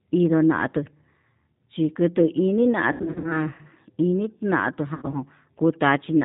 Inso'o natuu, chikutu ini natuján ini natuu jandun kutachi